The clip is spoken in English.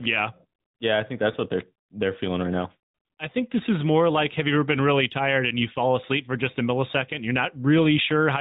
yeah. Yeah, I think that's what they're they're feeling right now. I think this is more like have you ever been really tired and you fall asleep for just a millisecond? You're not really sure how